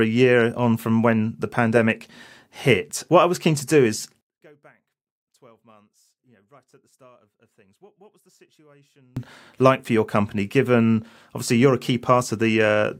a year on from when the pandemic hit. What I was keen to do is go back 12 months, you know, right at the start of, of things. What what was the situation like for your company given obviously you're a key part of the uh,